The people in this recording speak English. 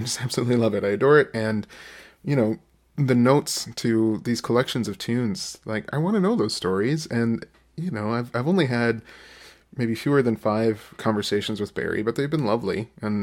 just absolutely love it. I adore it and you know, the notes to these collections of tunes, like I want to know those stories and you know, I've I've only had maybe fewer than 5 conversations with Barry, but they've been lovely and